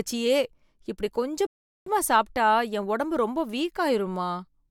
தங்கச்சியே, இப்படி கொஞ்சமா சாப்பிட்டா என் உடம்பு ரொம்ப வீக் ஆயிரும்மா.